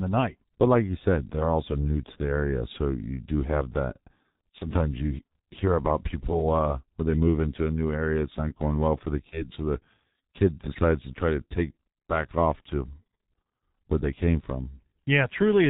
the night. But like you said, they're also new to the area, so you do have that. Sometimes you hear about people uh, where they move into a new area, it's not going well for the kid, so the kid decides to try to take back off to where they came from. Yeah, truly a